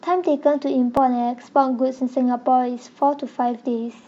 time taken to import and export goods in Singapore is four to five days